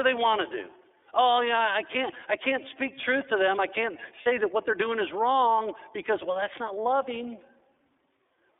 they want to do. Oh, yeah, I can't, I can't speak truth to them. I can't say that what they're doing is wrong because, well, that's not loving.